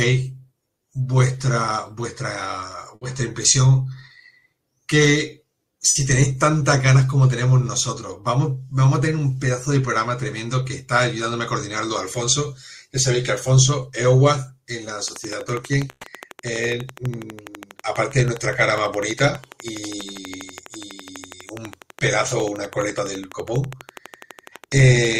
dejéis vuestra, vuestra, vuestra impresión que si tenéis tantas ganas como tenemos nosotros, vamos, vamos a tener un pedazo de programa tremendo que está ayudándome a coordinarlo Alfonso. Ya sabéis que Alfonso Eowaz en la Sociedad Tolkien, mm, aparte de nuestra cara más bonita y, un pedazo una coleta del copón, eh,